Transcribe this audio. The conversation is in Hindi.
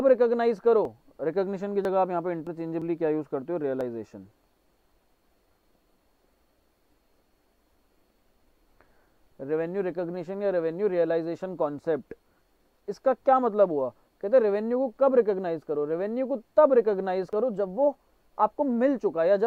कब रिकग्नाइज करो रिकग्निशन की जगह आप यहां पे इंटरचेंजेबली क्या यूज करते हो रियलाइजेशन रेवेन्यू रिकग्निशन या रेवेन्यू रियलाइजेशन कॉन्सेप्ट इसका क्या मतलब हुआ कहते हैं रेवेन्यू को कब रिकोगनाइज करो रेवेन्यू को तब रिकोगनाइज करो जब वो आपको मिल चुका है या